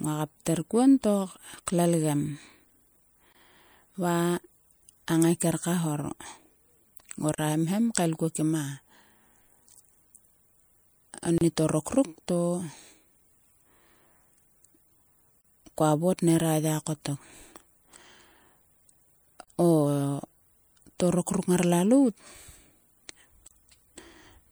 Nguaka pter kuon to klelgem. Va a ngaiker ka hor. Ngora hemhem kael kuo kim ani torok ruk to koa vat nera ya kotok. O torok ruk ngan lalout